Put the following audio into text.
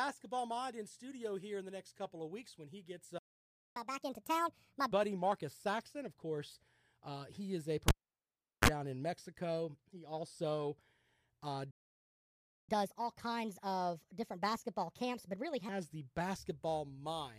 basketball mind in studio here in the next couple of weeks when he gets uh, back into town. My buddy Marcus Saxon, of course, uh, he is a down in Mexico. He also uh, does all kinds of different basketball camps, but really has the basketball mind.